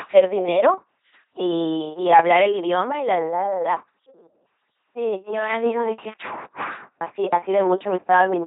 hacer dinero y, hablar el idioma y la, la, la, la. Y, ahora digo de que chuta, así, así de mucho me estaba